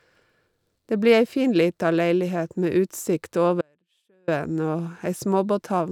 Det blir ei fin lita leilighet med utsikt over sjøen og ei småbåthavn.